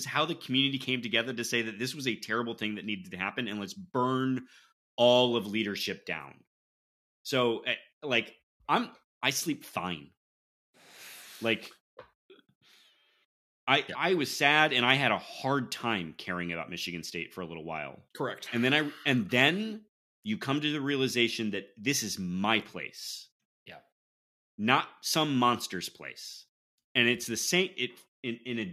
how the community came together to say that this was a terrible thing that needed to happen and let's burn all of leadership down. So eh, like I'm I sleep fine. Like I, yeah. I was sad and I had a hard time caring about Michigan State for a little while. Correct. And then I and then you come to the realization that this is my place. Yeah. Not some monster's place. And it's the same it in, in a